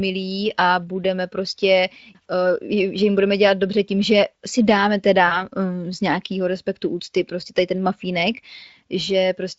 milí a budeme prostě, eh, že jim budeme dělat dobře tím, že si dáme teda mm, z nějakého respektu úcty prostě tady ten mafínek, že prostě